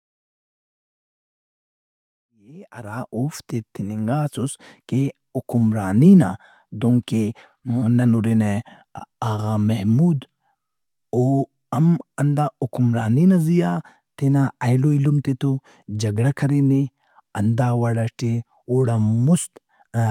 اوفتا جند ئنا کرسی اے، ہرا کہ اوفتے تننگاسُس کہ حکمرانی نا دہنکہ نن ہُرنہ آغا محمود اوہم ہندا حکمرانی نا زیا تینا ایلو ایلمتے تو جھگڑا کرینے۔ ہندا وڑ ئتے اوڑان مُست